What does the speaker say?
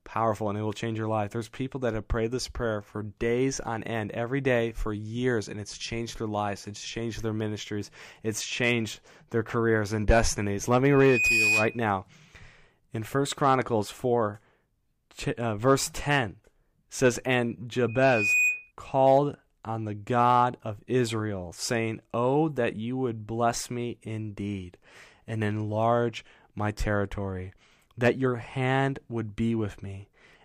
powerful and it will change your life. There's people that have prayed this prayer for days on end, every day for years, and it's changed their lives, it's changed their ministries, it's changed their careers and destinies. Let me read it to you right now. In First Chronicles 4, uh, verse 10 says, And Jabez called on the God of Israel, saying, Oh, that you would bless me indeed and enlarge my territory, that your hand would be with me,